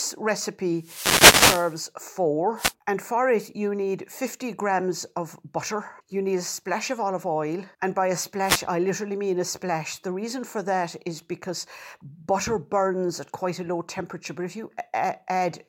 recipe serves four and for it, you need 50 grams of butter. You need a splash of olive oil. And by a splash, I literally mean a splash. The reason for that is because butter burns at quite a low temperature. But if you a- add